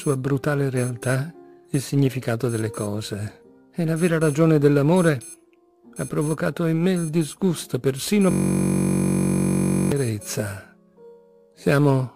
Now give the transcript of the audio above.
sua brutale realtà il significato delle cose e la vera ragione dell'amore ha provocato in me il disgusto persino tenerezza. Siamo